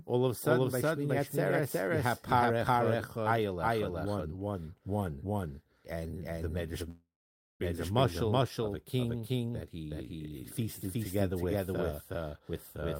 all of a sudden by Shmini Atzeres you have par echad, echad, one, one, and the Medrash brings a mushel of a king that he feasted together with, uh, with um,